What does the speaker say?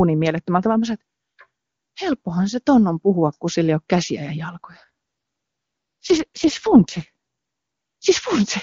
niin mielettömältä, vaan mä sanoin, että helppohan se ton on puhua, kun sillä ei ole käsiä ja jalkoja. Siis, siis funtsi. Siis funtsi.